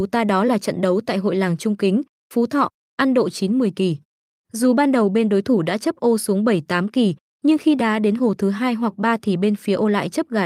ta đó là trận đấu tại hội làng Trung Kính, Phú Thọ, ăn độ 9-10 kỳ. Dù ban đầu bên đối thủ đã chấp ô xuống 7-8 kỳ, nhưng khi đá đến hồ thứ hai hoặc 3 thì bên phía ô lại chấp gà